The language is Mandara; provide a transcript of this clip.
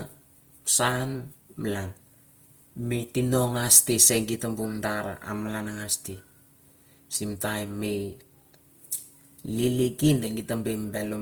saun malan mi tino ngas te se geit bu mandar a malan ngas te. Sim taim mi lili kinda geit ta be belo